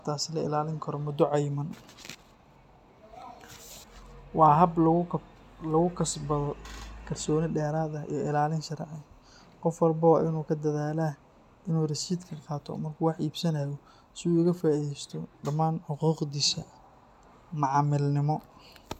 alaabtaas la ilaalin karo muddo cayiman. Waa hab lagu kasbado kalsooni dheeraad ah iyo ilaalin sharci ah. Qof walba waa in uu ku dadaalaa in uu rasiidhka qaato marka uu wax iibsanayo si uu uga faa’iidaysto dhammaan xuquuqdiisa macaamilnimo.